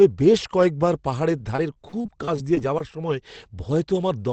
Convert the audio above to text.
বেশ কয়েকবার পাহাড়ের ধারের খুব কাছ দিয়ে যাওয়ার সময় ভয়ে তো আমার